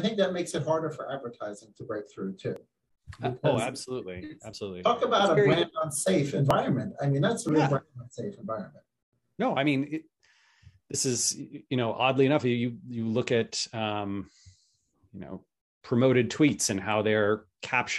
think that makes it harder for advertising to break through too. Uh, oh, absolutely, absolutely. Talk about a brand unsafe environment. I mean, that's a real yeah. brand unsafe environment. No, I mean, it, this is you know oddly enough, you you look at. Um, you know promoted tweets and how they're captioned